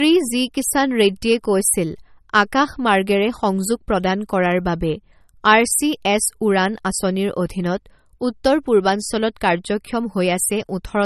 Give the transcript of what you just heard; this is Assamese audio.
জি কিষাণ ৰেড্ডিয়ে কৈছিল আকাশমাৰ্গেৰে সংযোগ প্ৰদান কৰাৰ বাবে আৰ চি এছ উড়ান আঁচনিৰ অধীনত উত্তৰ পূৰ্বাঞ্চলত কাৰ্যক্ষম হৈ আছে ওঠৰটা